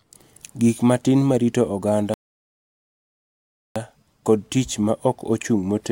Gik matin ma rito oganda, kod tich ma ok ochung�